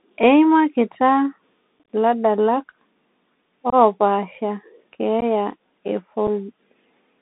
Eimakita iladalak k opaasha keeya e floyd